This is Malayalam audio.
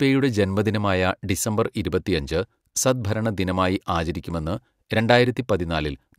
ജന്മദിനമായ ഡിസംബർ ഇരുപത്തിയഞ്ച്, സദ്ഭരണ ദിനമായി ആചരിക്കുമെന്ന് രണ്ടായിരത്തി പതിനാലിൽ